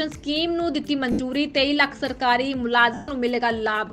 scheme ਨੂੰ ਦਿੱਤੀ ਮਨਜ਼ੂਰੀ 23 ਲੱਖ ਸਰਕਾਰੀ ਮੁਲਾਜ਼ਮਾਂ ਨੂੰ ਮਿਲੇਗਾ ਲਾਭ